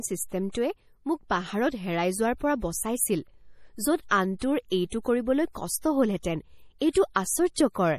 ছিষ্টেমটোৱে মোক পাহাৰত হেৰাই যোৱাৰ পৰা বচাইছিল য'ত আনটোৰ এইটো কৰিবলৈ কষ্ট হ'লহেতেন। এইটো আশ্চৰ্য্যকৰ!